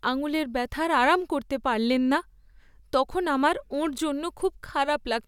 আঙুলের ব্যথার আরাম করতে পারলেন না, তখন আমার ওঁর জন্য খুব খারাপ